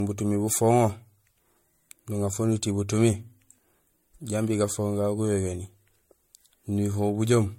butumi bufoŋo, nuŋafo nuti butumi jambi gafooŋ gagu guyogéni, nuyuhohul bujoom